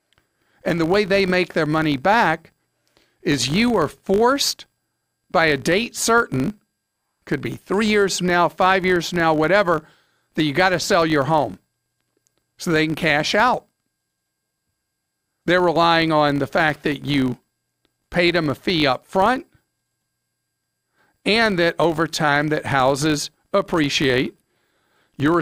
And the way they make their money back is you are forced by a date certain, could be three years from now, five years from now, whatever, that you got to sell your home so they can cash out. They're relying on the fact that you paid them a fee up front and that over time that houses appreciate. You're